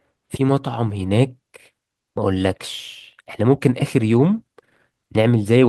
في مطعم هناك ما اقولكش احنا ممكن اخر يوم نعمل زي